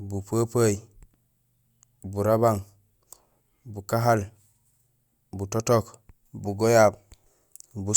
bupepeey, burabang, bukahaal, butotook, bugoyab,